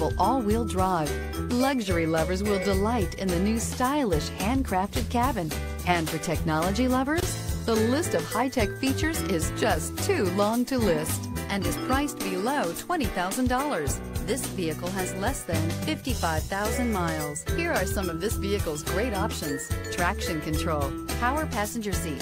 all-wheel drive. Luxury lovers will delight in the new stylish handcrafted cabin. And for technology lovers, the list of high-tech features is just too long to list and is priced below $20,000. This vehicle has less than 55,000 miles. Here are some of this vehicle's great options. Traction control, power passenger seat,